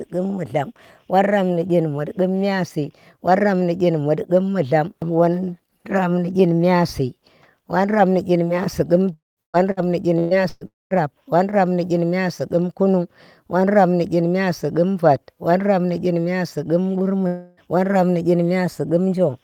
qum mudlam, whom rap ni qin myiyasi. whom rap ni qin myiyasi rap, whom rap ni qin myiyasi qum kunung, whom rap ni qin myiyasi qum vat, whom rap ni qin myiyasi qum qurmun, whom rap ni qin myiyasi qum mudlam,